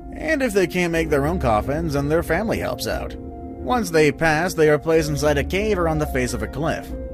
And if they can't make their own coffins, then their family helps out. Once they pass, they are placed inside a cave or on the face of a cliff.